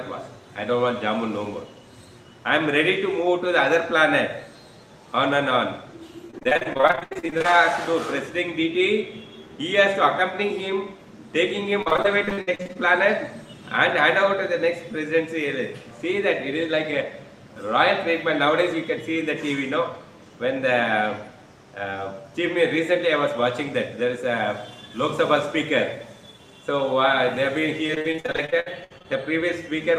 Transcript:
was. I don't want jamun no more. I am ready to move to the other planet. On and on. Then what this Indra has to do, presiding deity, he has to accompany him, taking him all the way to the next planet and hand over to the next presidency. See that it is like a royal treatment. Nowadays you can see in the TV, no? When the uh, Chief, recently I was watching that there is a Lok Sabha speaker. So uh, they have been, he has been selected. The previous speaker